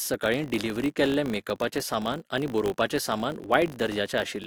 सकाळीं डिलिव्हरी केल्लें मेकपाचें सामान आनी बरोवपाचें सामान वायट दर्ज्याचें आशिल्लें.